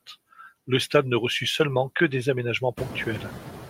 le stade ne reçut seulement que des aménagements ponctuels.